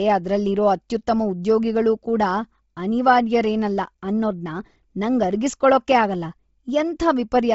ಅದ್ರಲ್ಲಿರೋ ಅತ್ಯುತ್ತಮ ಉದ್ಯೋಗಿಗಳೂ ಕೂಡ ಅನಿವಾರ್ಯರೇನಲ್ಲ ಅನ್ನೋದ್ನ ನಂಗ್ ಅರ್ಗಿಸ್ಕೊಳಕ್ಕೇ ಆಗಲ್ಲ. ಎಂಥ ವಿಪರ್ಯಾಸ